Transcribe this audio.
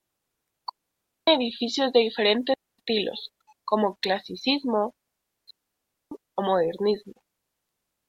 edificios de diferentes estilos, como clasicismo, o modernismo.